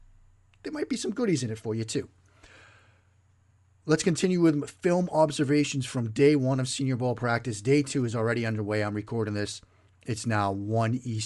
there might be some goodies in it for you too. Let's continue with film observations from day one of Senior Bowl practice. Day two is already underway. I'm recording this. It's now 1